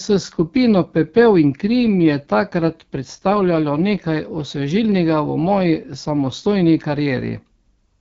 s skupino Pepel in kri mi je takrat predstavljajo nekaj osvežilnega v moji samostojni karieri.